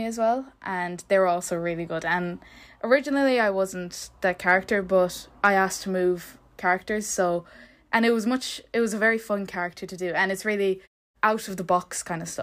as well, and they were also really good. And originally, I wasn't that character, but I asked to move characters, so and it was much it was a very fun character to do and it's really out of the box kind of